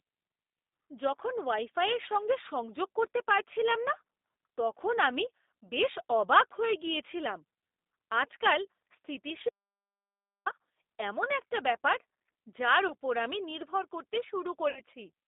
যখন ওয়াই ফাইয়ের সঙ্গে সংযোগ করতে পারছিলাম না, তখন আমি বেশ অবাক হয়ে গিয়েছিলাম। আজকাল স্থিতিশীল এমন একটা ব্যাপার যার উপর আমি নির্ভর করতে শুরু করেছি।